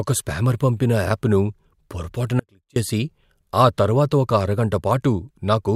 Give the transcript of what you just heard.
ఒక స్పామర్ పంపిన యాప్ను పొరపాటున చేసి, ఆ తర్వాత ఒక అరగంట పాటు నాకు